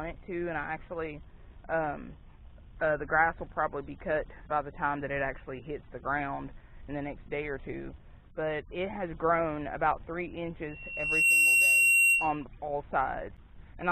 it to, and I actually, um, uh, the grass will probably be cut by the time that it actually hits the ground in the next day or two. But it has grown about three inches every single day on all sides. And